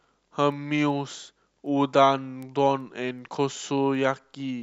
Hummus and Kushiyaki